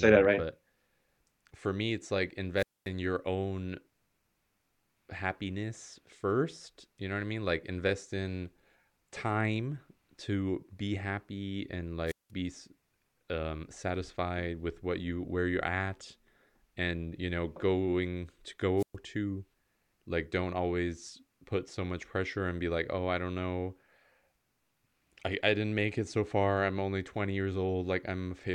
mean? say that, right? But for me, it's like invest in your own happiness first. You know what I mean? Like invest in time to be happy and like be um, satisfied with what you where you're at, and you know going to go to, like don't always put so much pressure and be like, oh, I don't know I, I didn't make it so far. I'm only 20 years old. Like I'm a